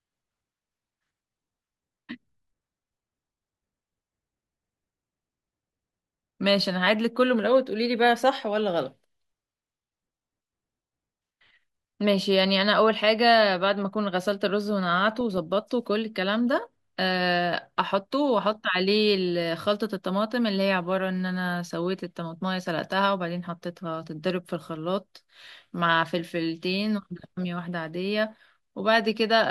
ماشي انا هعيد لك كله من الاول تقولي لي بقى صح ولا غلط ماشي يعني انا اول حاجه بعد ما اكون غسلت الرز ونقعته وظبطته وكل الكلام ده آه، احطه واحط عليه ال- خلطه الطماطم اللي هي عباره ان انا سويت الطماطمايه سلقتها وبعدين حطيتها تتضرب في الخلاط مع فلفلتين واحده حاميه واحده عاديه وبعد كده